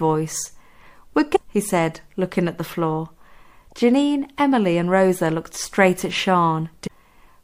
voice. We're he said, looking at the floor. Janine, Emily, and Rosa looked straight at Sean,